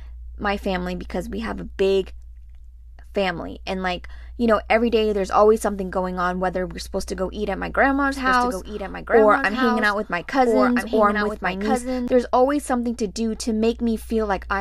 my family because we have a big family and like you know every day there's always something going on whether we're supposed to go eat at my grandma's house or I'm hanging out with my cousins, or I'm with my niece. There's always something to do to make me feel like I'm